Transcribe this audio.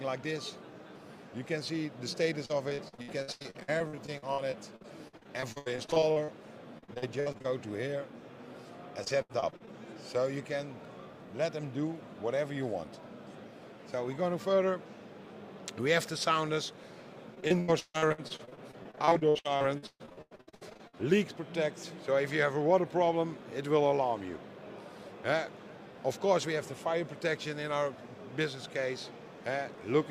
like this. You can see the status of it, you can see everything on it. And for the installer, they just go to here and set it up. So you can let them do whatever you want. So we're going further. We have the sounders, indoor sirens, outdoor sirens, leak protect. So if you have a water problem, it will alarm you. Uh, of course, we have the fire protection in our business case, uh, looking